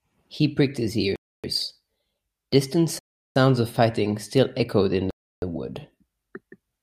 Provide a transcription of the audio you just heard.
He pricked his ears; distant sounds of fighting still echoed in the wood.